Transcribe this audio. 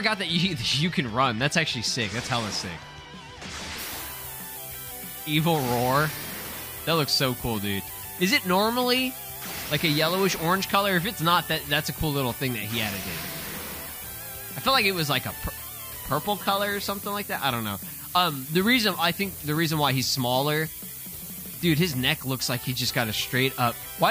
forgot that you you can run. That's actually sick. That's hella sick. Evil Roar. That looks so cool, dude. Is it normally like a yellowish orange color? If it's not, that that's a cool little thing that he added in. I feel like it was like a pur purple color or something like that. I don't know. Um, the reason I think the reason why he's smaller, dude, his neck looks like he just got a straight up. Why